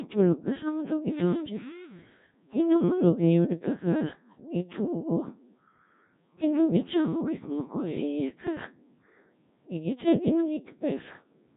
chulo pesa mondo gidonjo kendo mondo giyud kaka gitugo kendo gichamo gik moko eiye ka a. Gigi tee gin gik pesa.